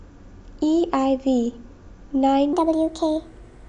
E I V nine W K